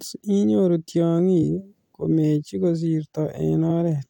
inyoru tyongiik komeche kosirto eng oret